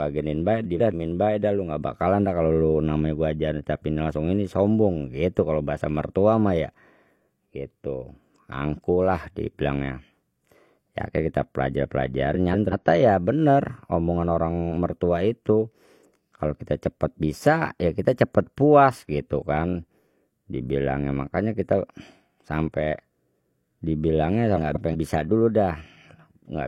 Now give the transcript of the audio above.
bagenin bae dah diemin bae dah lu enggak bakalan dah kalau lu namanya gue ajarin tapi langsung ini sombong gitu kalau bahasa mertua mah ya gitu angkuhlah dibilangnya ya akhirnya kita pelajari pelajarin ternyata ya benar omongan orang mertua itu kalau kita cepet bisa ya kita cepet puas gitu kan dibilangnya, makanya kita sampai dibilangnya sampai enggak bisa dulu deh enggak